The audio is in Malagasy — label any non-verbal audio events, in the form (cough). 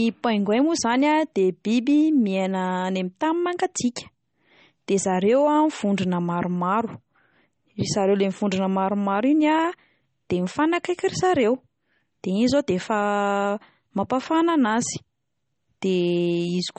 pingouin moa zany a de biby miaina any amin'ny tany mangatsiaka, de zareo a mivondrona maromaro, ry zareo le mivondrona maromaro iny a, de mifankaiky ry zareo, de iny zao de efa (hesitation) mampafana anazy, de (hesitation) izy